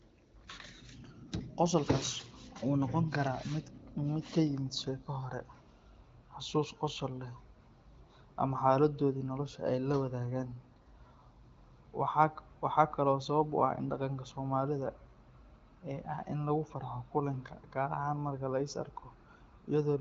Qosolkaas waxa uu noqon karaa mid ka yimid sheeko hore, xasuus qosol leh, ama xaaladoodii nolosha ee ay la wadaagaan. Waxaa kaloo sabab u ah dhaqanka Soomaalida ee ah in lagu farxo kulanka, gaar ahaan marka la is arko iyadoo